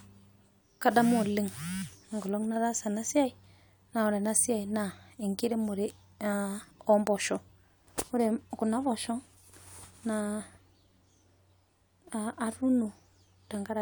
Kadamu oleng' engolong' nataasa ena siai naa ore ena siai naa engiremore oo mboosho ore Kuna poosho naa a atuuno tengaraki